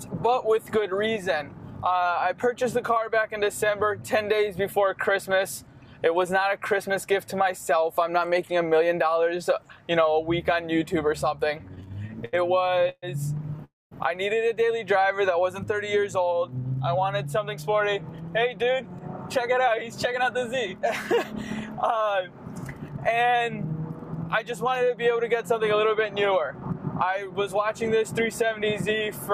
but with good reason. Uh, I purchased the car back in December, 10 days before Christmas. It was not a Christmas gift to myself. I'm not making a million dollars, you know, a week on YouTube or something. It was, I needed a daily driver that wasn't 30 years old. I wanted something sporty. Hey, dude, check it out. He's checking out the Z. uh, and I just wanted to be able to get something a little bit newer. I was watching this 370Z